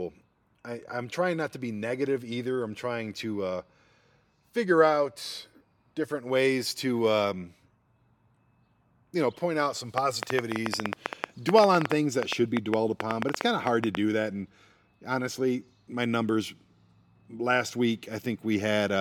I, am trying not to be negative either. I'm trying to uh, figure out different ways to um, you know point out some positivities and dwell on things that should be dwelled upon. But it's kind of hard to do that and honestly, my numbers last week, I think we had